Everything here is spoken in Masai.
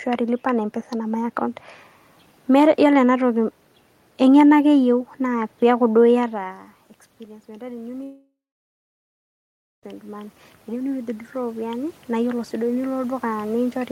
shwari lipa na mpesa, my account. Iyiolo ena toki naa eng'eno ake eyiou, naa peaku duo iata experience. Metaa ore pee iyou send money. Teneyiou nei withdraw iropiani, naa iyiolo sii duo teneilo olduka le [agent]